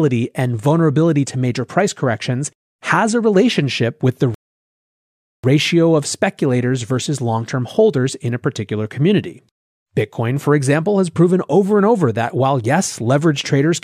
and vulnerability to major price corrections has a relationship with the ratio of speculators versus long term holders in a particular community. Bitcoin, for example, has proven over and over that while, yes, leverage traders